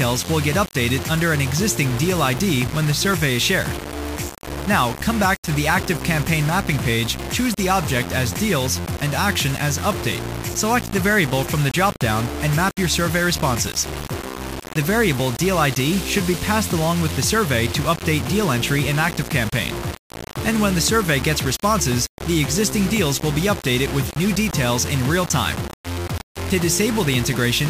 details will get updated under an existing DLID when the survey is shared. Now, come back to the Active Campaign Mapping page, choose the object as Deals and Action as Update. Select the variable from the dropdown and map your survey responses. The variable Deal ID should be passed along with the survey to update deal entry in Active Campaign. And when the survey gets responses, the existing deals will be updated with new details in real time. To disable the integration,